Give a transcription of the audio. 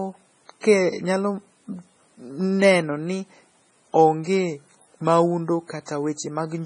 ke, nyalo neno ni onge maundu kata weche mag